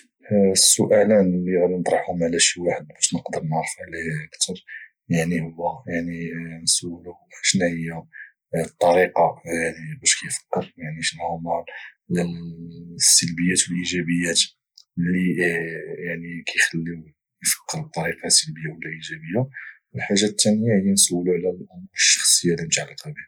سؤالين اللي نقدر نطرحهم على شي واحد باش نقدر نعرف عليه يعني هو يعني شنا هي الطريقه باش كيفكر يعني شنو هما السلبيه الايجابيات يعني اللي كايخليوه يفكر بطريقه سلبيه اولا ايجابيه الحاجه الثانيه هي نسولو الأمور الشخصيه اللي متعلقه به